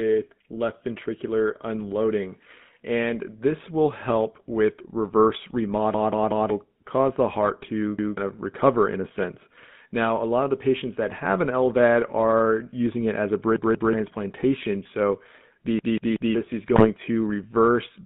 with left ventricular unloading, and this will help with reverse remodeling, which will cause the heart to kind of recover in a sense. Now, a lot of the patients that have an LVAD are using it as a bridge to transplantation, so the thought that this is going to reverse